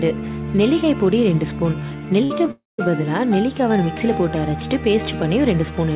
நெல்லிக்காய் பொடி ரெண்டு ஸ்பூன் நெல்லிக்காய் பதிலாக நெல்லிக்காவை மிக்சியில் போட்டு அரைச்சிட்டு பேஸ்ட் பண்ணி ஒரு ரெண்டு ஸ்பூன்